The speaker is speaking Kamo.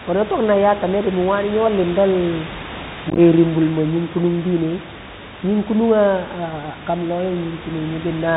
fo̱no̱ to̱k na ya a tame̱ di mi wani nyo limdal werembul me̱ nung kunung dine nying kunnung a kam lo̱ nyo̱ng nying ku̱nu̱ng nyi binar